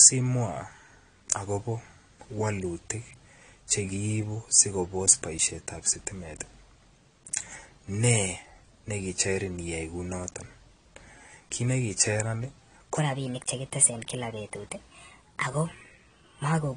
imwa agobo wolutik Che kiibu asi kobos boisietab sitimet ne nekicherin iyai kou noton kit nekicheran ii ko rabisiek Che kitese en kila betut ako mobure